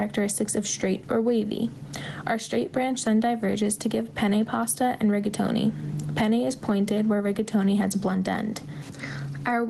characteristics of straight or wavy. Our straight branch then diverges to give penne pasta and rigatoni. Penne is pointed where rigatoni has a blunt end. Our